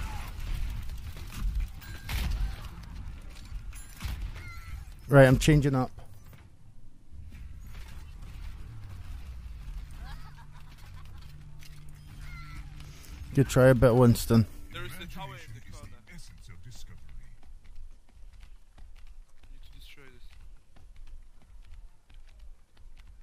Right, I'm changing up. Good try a bit, Winston.